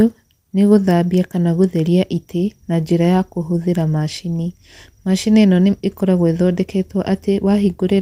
nĩ gũthambia kana gũtheria itĩ na njĩra ya kũhũthĩra macini. Macini ĩno nĩ ĩkoragwo ĩthondeketwo atĩ wahingũrĩra